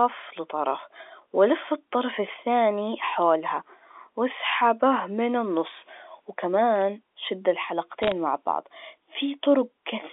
طرف لطرف, ولف الطرف الثاني حولها, واسحبه من النص, وكمان شد الحلقتين مع بعض, في طرق